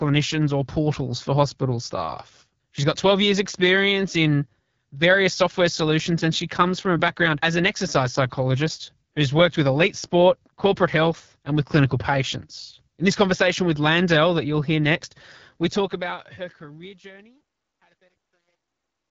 clinicians or portals for hospital staff. She's got 12 years' experience in various software solutions, and she comes from a background as an exercise psychologist who's worked with elite sport, corporate health, and with clinical patients. In this conversation with Landell, that you'll hear next, we talk about her career journey, how to better create solutions